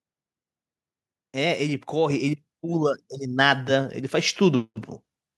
é, ele corre, ele pula, ele nada, ele faz tudo, pô.